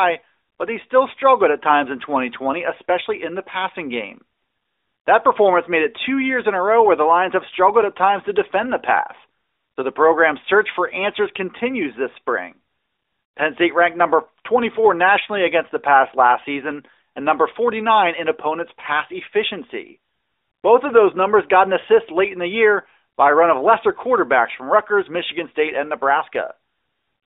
but they still struggled at times in 2020, especially in the passing game. That performance made it two years in a row where the Lions have struggled at times to defend the pass, so the program's search for answers continues this spring. Penn State ranked number 24 nationally against the pass last season and number 49 in opponents' pass efficiency. Both of those numbers got an assist late in the year, by a run of lesser quarterbacks from Rutgers, Michigan State, and Nebraska.